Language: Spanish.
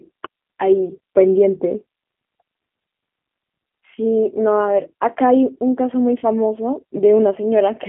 ahí pendiente. Sí, no, a ver, acá hay un caso muy famoso de una señora que